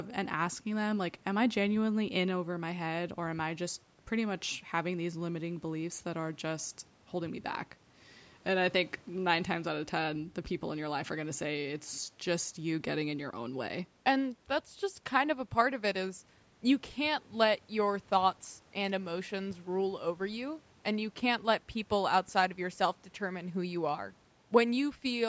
of, and asking them, like, am I genuinely in over my head or am I just pretty much having these limiting beliefs that are just holding me back? And I think nine times out of 10, the people in your life are going to say it's just you getting in your own way. And that's just kind of a part of it is you can't let your thoughts and emotions rule over you. And you can't let people outside of yourself determine who you are. When you feel